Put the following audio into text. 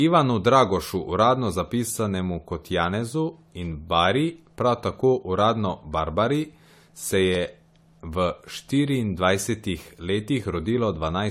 Ivanu Dragošu, uradno zapisanemu kot Janezu, in Bari, prav tako uradno Barbari, se je v štiriindvajsetih letih rodilo dvanajst